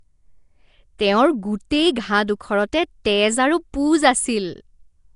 তেওঁৰ গোটেই ঘাঁডোখৰতে তেজ আৰু পূঁজ আছিল।